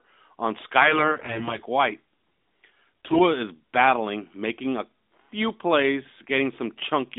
on Skylar and Mike White. Tua is battling, making a few plays, getting some chunk